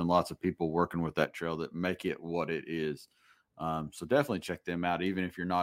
and lots of people working with that trail that make it what it is. Um, so definitely check them out. Even if you're not